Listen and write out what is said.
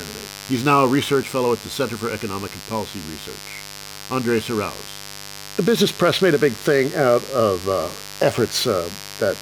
candidate. He's now a research fellow at the Center for Economic and Policy Research. Andres Arauz. The business press made a big thing out of uh, efforts uh, that